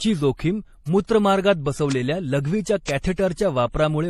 ची जोखीम मूत्रमार्गात बसवलेल्या लघवीच्या कॅथेटरच्या वापरामुळे